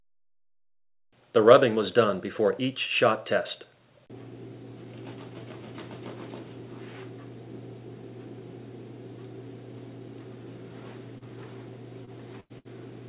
The rubbing was done before each shot test.